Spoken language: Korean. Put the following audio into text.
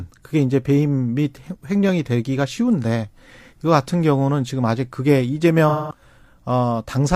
그게 이제 배임 및 횡령이 되기가 쉬운데 이거 같은 경우는 지금 아직 그게 이재명 어,